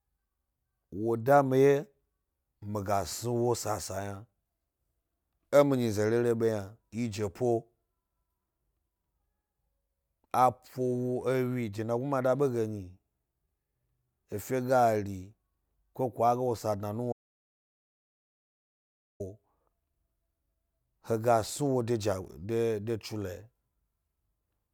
wo da mi wye mi ga snu wo sasa yna e mi nyize rere be yna, yi jebo. A po wo, wwyi jenagnu ma da ɓe ge nyi, efe gari ko kwa a ga wo sa dna wuwna he ga snu wode tsulayi.